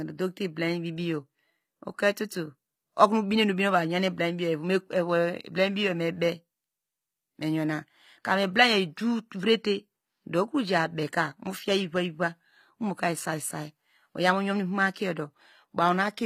okonu ubine